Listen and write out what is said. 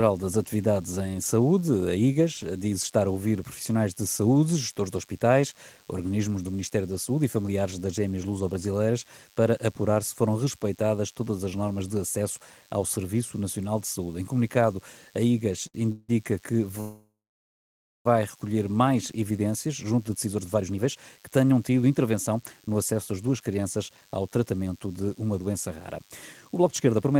das Atividades em Saúde, a IGAS, diz estar a ouvir profissionais de saúde, gestores de hospitais, organismos do Ministério da Saúde e familiares das gêmeas luso-brasileiras para apurar se foram respeitadas todas as normas de acesso ao Serviço Nacional de Saúde. Em comunicado, a IGAS indica que vai recolher mais evidências junto de decisores de vários níveis que tenham tido intervenção no acesso das duas crianças ao tratamento de uma doença rara. O Bloco de Esquerda promete